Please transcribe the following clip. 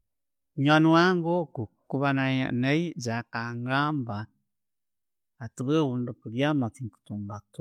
Munywani wange ogwo kakuba na'iyiija akangamba nti wewe ebirooto byange